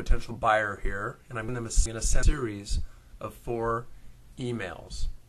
potential buyer here, and I'm going to send them a series of four emails.